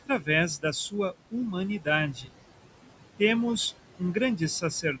através da sua humanidade. Temos um grande sacerdote